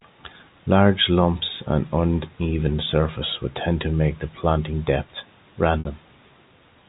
Large lumps and uneven surface would tend to make the planting depth random.